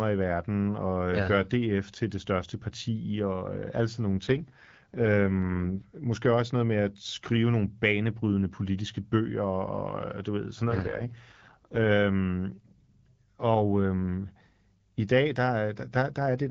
i verden og øh, ja. gøre DF til det største parti og øh, alt sådan nogle ting. Øhm, måske også noget med at skrive nogle banebrydende politiske bøger og øh, du ved, sådan noget ja. der, ikke? Øhm, og øhm, i dag, der, der, der er det et